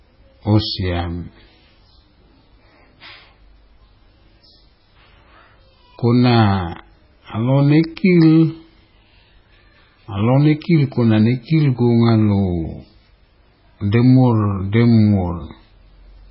O siam kona alo ne kil, alo ne kill, kona ne kigo demuor demuor